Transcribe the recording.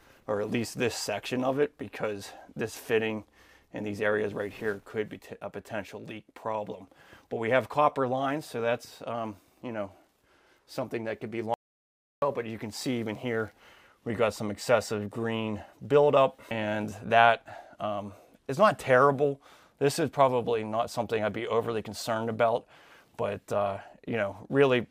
or at least this section of it because this fitting in these areas right here could be a potential leak problem. But we have copper lines, so that's, um, you know, something that could be long well. But you can see even here, we have got some excessive green buildup and that um, is not terrible. This is probably not something I'd be overly concerned about, but uh, you know, really